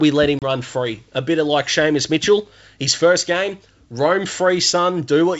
we let him run free. A bit of like Seamus Mitchell, his first game, roam free, son. Do what